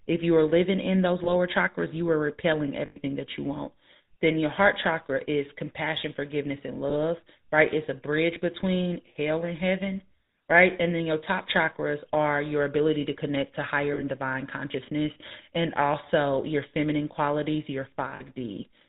If you are living in those lower chakras, you are repelling everything that you want. Then your heart chakra is compassion, forgiveness, and love, right? It's a bridge between hell and heaven, right? And then your top chakras are your ability to connect to higher and divine consciousness and also your feminine qualities, your 5D